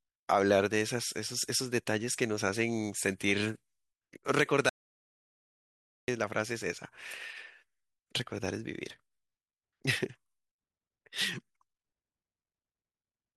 hablar de esas, esos, esos detalles que nos hacen sentir, recordar, que la frase es esa, recordar es vivir.